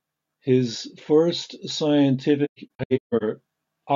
His first scientific paper,